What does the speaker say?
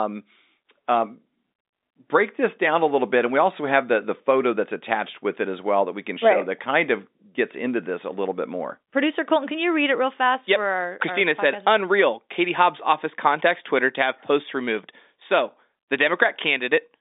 Um, um, break this down a little bit and we also have the the photo that's attached with it as well that we can show right. that kind of gets into this a little bit more producer colton can you read it real fast yep. Our, christina our said unreal katie hobbs office contacts twitter to have posts removed so the democrat candidate